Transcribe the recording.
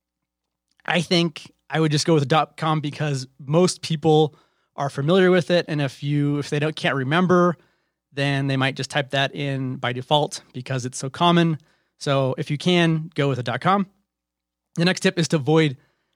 I think I would just go with .com because most people are familiar with it, and if you if they don't can't remember, then they might just type that in by default because it's so common. So if you can go with a .com. The next tip is to avoid